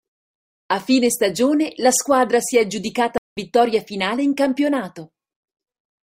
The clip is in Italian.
A fine stagione, la squadra si è aggiudicata vittoria finale in campionato.